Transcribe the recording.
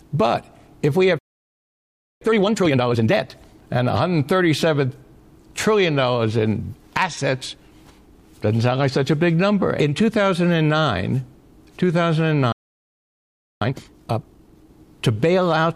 But if we have $31 trillion in debt and $137 trillion in assets, doesn't sound like such a big number. In 2009, 2009, uh, to bail out